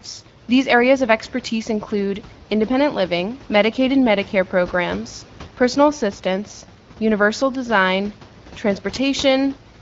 These areas of expertise include independent living, Medicaid and Medicare programs, personal assistance, universal design, transportation,